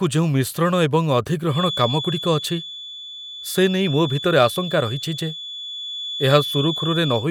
ଯେଉଁ ମିଶ୍ରଣ ଏବଂ ଅଧିଗ୍ରହଣ କାମଗୁଡ଼ିକ ଅଛି, ସେ ନେଇ ମୋ ଭିତରେ ଆଶଙ୍କା ରହିଛି ଯେ ଏହା ସୁରୁଖୁରୁରେ ନ